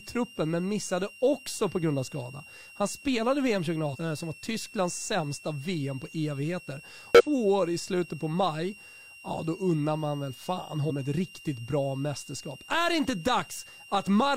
truppen men missade också på grund av skada. Han spelade VM 2018 eh, som var Tysklands sämsta VM på evigheter. år i slutet på maj ja då unnar man väl fan honom ett riktigt bra mästerskap. Är det inte dags att Marco